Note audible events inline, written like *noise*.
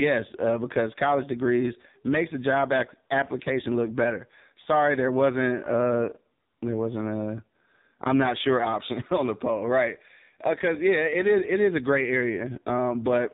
yes, uh, because college degrees makes a job ac- application look better. Sorry, there wasn't. Uh, there wasn't a. I'm not sure option *laughs* on the poll. Right because uh, yeah, it is it is a great area. Um, but